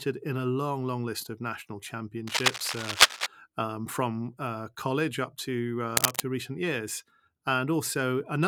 in a long, long list of national championships uh, um, from uh, college up to uh, up to recent years and also a